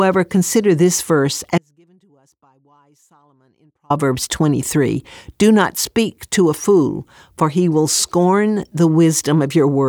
However, consider this verse as Proverbs 23 Do not speak to a fool, for he will scorn the wisdom of your